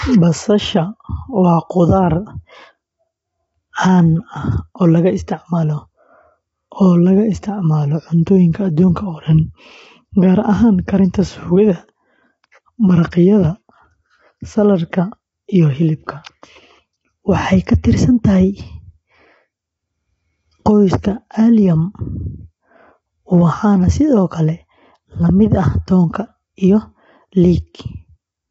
Basasha waa khudrad caan ah oo laga isticmaalo cuntooyinka adduunka oo dhan, gaar ahaan karinta suugada, maraqyada, saladhka, iyo hilibka. Waxay ka tirsan tahay qoyska Allium, waxaana sidoo kale la mid ah toonka iyo leek.